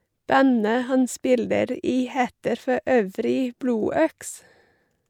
Bandet han spiller i heter for øvrig Blodøks.